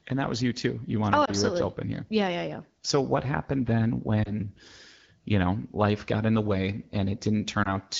And that was you too. You wanted oh, to absolutely. ripped open here. Yeah, yeah, yeah. So what happened then when you know life got in the way and it didn't turn out